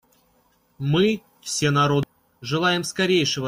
Мы, все народы желаем скорейшего